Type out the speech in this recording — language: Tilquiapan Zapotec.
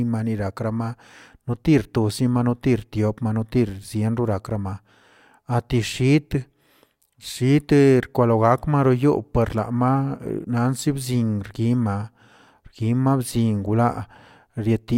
maninakrama notir to simanotir tiop, mano tir, sienrora krama atishit shiter kalogal maroyup parlama nan sib yinꞌ rguima, guima sin gulaa